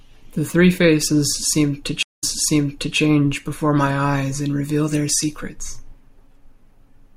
The three faces seemed to change before my eyes and reveal their secrets.